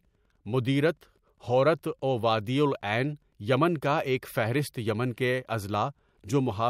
مديرية حورة ووادي العين یمن کا ایک فہرست یمن کے اضلاع جو